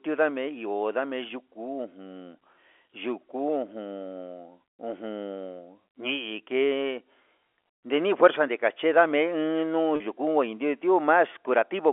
ndame iho ndame yuku ujun yuku ujun, ujun niké ndeni fuereza dekache ndame een uun ñuu yukuu ndi ndio mas cura ativo